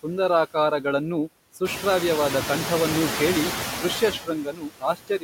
ಸುಂದರಾಕಾರಗಳನ್ನೂ ಸುಶ್ರಾವ್ಯವಾದ ಕಂಠವನ್ನೂ ಕೇಳಿ ಋಷ್ಯಶೃಂಗನು ಆಶ್ಚರ್ಯ